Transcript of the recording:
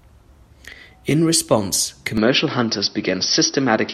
In response, commercial hunters began systematically